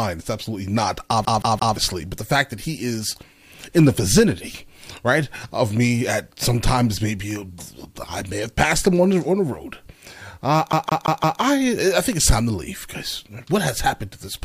mine. It's absolutely not, obviously. But the fact that he is in the vicinity, right, of me at sometimes maybe I may have passed him on the, on the road. Uh, I I think it's time to leave, guys. What has happened to this